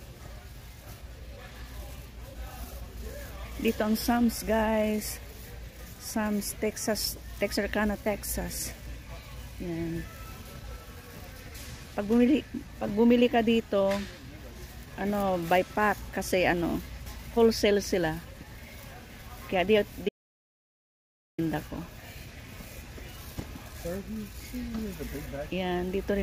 dito ang Sam's guys Sam's Texas Texarkana Texas yan pag bumili pag bumili ka dito ano by pack kasi ano wholesale sila kaya dito, dito paninda ko yan dito